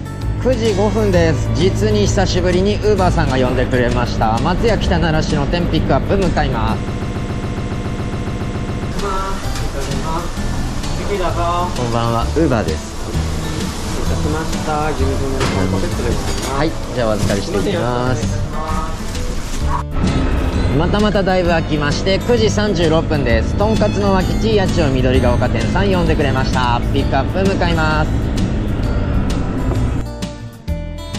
時5分です実に久しぶりにウーバーさんが呼んでくれました松屋北奈良市の店ピックアップ向かいますこんばんはウーバーですいたしました牛丼のコンポテトでございますはいじゃあお預かりしていきますまたまただいぶ空きまして9時36分ですとんかつの脇地八千代緑ヶ丘店さん呼んでくれましたピックアップ向かいます